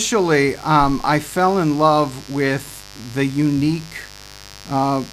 initially um, I fell in love with the unique uh,